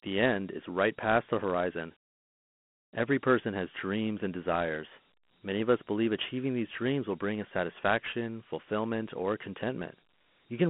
The end is right past the horizon. Every person has dreams and desires. Many of us believe achieving these dreams will bring us satisfaction, fulfillment, or contentment. You can